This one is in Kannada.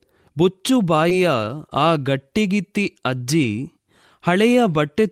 ಬೊಚ್ಚು ಬಾಯಿಯ ಆ ಗಟ್ಟಿಗಿತ್ತಿ ಅಜ್ಜಿ ಹಳೆಯ ಬಟ್ಟೆ